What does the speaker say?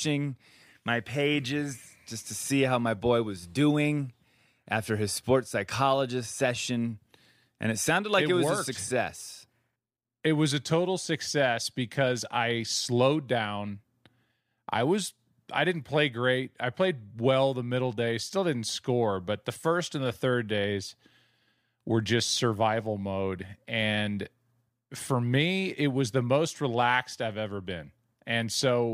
refreshing my pages just to see how my boy was doing after his sports psychologist session, and it sounded like it, it was worked. a success. It was a total success because I slowed down. I was I didn't play great. I played well the middle day, still didn't score, but the first and the third days were just survival mode. And for me, it was the most relaxed I've ever been. And so